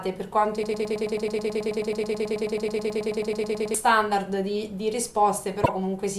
per quanto standard di, di risposte, però comunque